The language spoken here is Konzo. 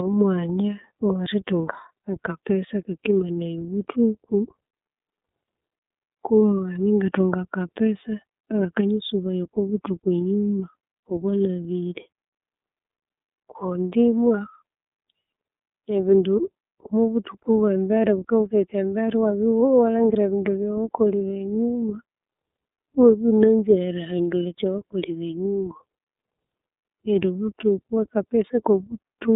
Omwanya werithunga akapeesa akakimanaya obuthuku kumwanya inathunga akapesa akakanyisubaya okwabuthuku enyuma obwalhabire kundi bwa ebindu mwobuthuku bw'embere ghukabya wukahika embere iwalhangira ebindu ebyawa kholire enyuma, iwabya ighunanzire erihindhulha ekyowakhlire enyuma. Neryu obuthuku akapeesa ko'obuthuku